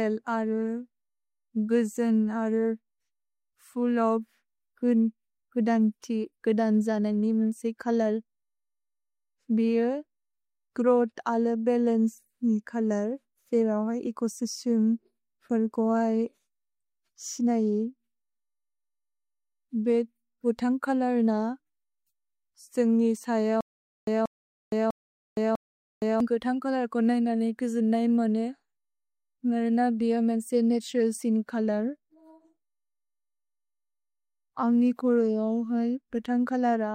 अर। गुजेन् अर। फुल्ल् ओफ् गुदन् जन नि मुन्से कलार्। भियो ग्रोव्थ् अल बलन्चे नि कलार्। फेरौअ इकुसुसुम् फुल्गुऐ सिनै। भेत् गुह्तन्ग् कलार् न सुन्ग् नि जयौम्। सुन्ग् गुह्तन्ग् कलार् को नन ननि गुजेन् नै मने। नरेन बियो मुन्से नतुरल् सिने कलार्। अन्गि कुले औ है गुह्तन्ग् कलार।